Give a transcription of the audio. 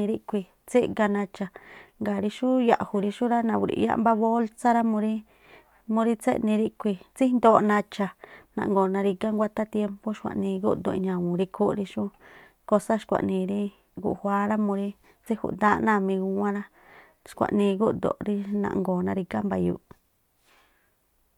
ríꞌkhui̱ tsíꞌga nacha̱. Ngaa̱ rí xú ya̱ꞌju̱ rí xúrí nagrui̱yá mbá bolsá rá murí tsíjndooꞌ nacha̱, naꞌngo̱o̱ narígá nguá tiémpú xkuaꞌnii gúꞌdo̱ꞌ na̱ñawu̱u̱n rí ikhúún rí xú kósá xkuaꞌnii guꞌjuáá rá murí tsí ju̱dááꞌ náa̱ migúwán rá. xkuaꞌnii igúꞌdo̱ꞌ rí nango̱o̱ narígá mbayu̱u̱ꞌ.